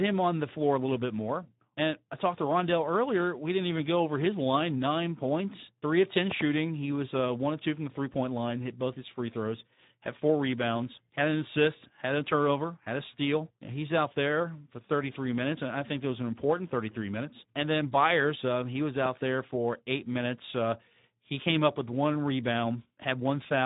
him on the floor a little bit more. And I talked to Rondale earlier. We didn't even go over his line. Nine points, three of ten shooting. He was uh, one of two from the three point line. Hit both his free throws. Had four rebounds. Had an assist. Had a turnover. Had a steal. You know, he's out there for 33 minutes, and I think was an important 33 minutes. And then Byers, uh, he was out there for eight minutes. Uh, he came up with one rebound, had one foul,